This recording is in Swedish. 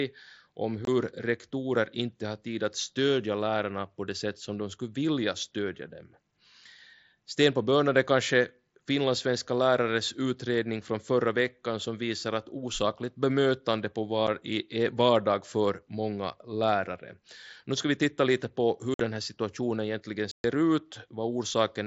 om hur rektorer inte har tid att stödja lärarna på det sätt som de skulle vilja stödja dem. Sten på bördan är kanske finlandssvenska lärares utredning från förra veckan som visar att osakligt bemötande på var är vardag för många lärare. Nu ska vi titta lite på hur den här situationen egentligen ser ut, vad orsaken